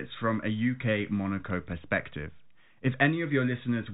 from a UK Monaco perspective. If any of your listeners